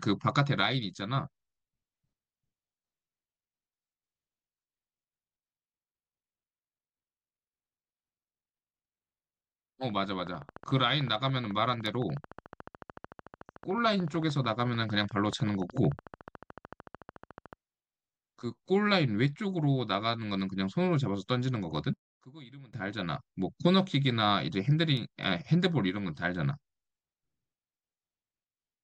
그 바깥에 라인 있잖아. 어, 맞아, 맞아. 그 라인 나가면은 말한 대로 골라인 쪽에서 나가면은 그냥 발로 차는 거고 그 골라인 외쪽으로 나가는 거는 그냥 손으로 잡아서 던지는 거거든. 그거 이름은 다 알잖아. 뭐 코너킥이나 이제 핸들링, 아, 핸드볼 이런 건 다 알잖아.